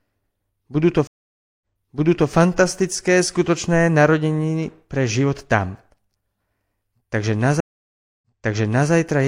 Budú to fantastické, skutočné narodeniny pre život tam. Takže na zajtra